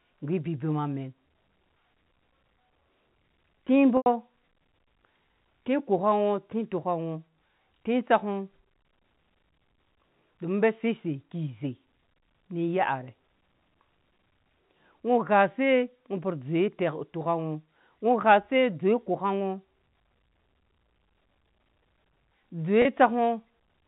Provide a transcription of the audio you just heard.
nggu bibema mɛn tĩ mbɔ tĩ koka ngɔ tĩ otaka mgɔ tĩ tsak ngɔ domin mbi seisei ki ze ni iyaha rhe ngɔ gha se ngo bɔr dzowe utoka ngɔ ngɔ gha se dzomwe koka ngɔ dzowe tsak ngɔ